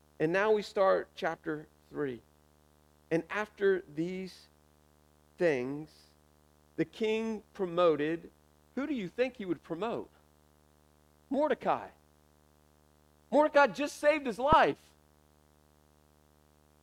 And now we start chapter 3. And after these things, the king promoted. Who do you think he would promote? Mordecai. Mordecai just saved his life.